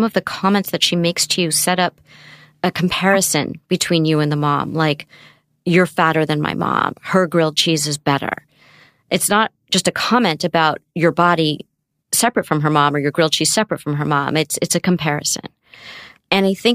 of the comments that she makes to you set up a comparison between you and the mom, like you're fatter than my mom, her grilled cheese is better. It's not just a comment about your body separate from her mom or your grilled cheese separate from her mom. It's it's a comparison. And I think